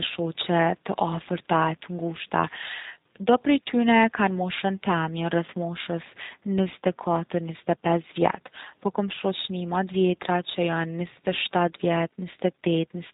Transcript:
shoqe të afërta e t’ngushta. Do prej tyne e kan moshën tem, jon rreth moshës 24, 25 vjet. Po kom shoqni ma t’vjetra që jon 27 vjet, 28,